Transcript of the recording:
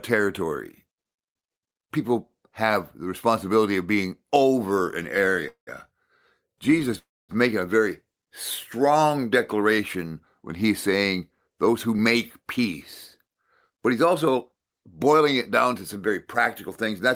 territory. People have the responsibility of being over an area. Jesus making a very strong declaration when he's saying those who make peace. But he's also boiling it down to some very practical things. And that's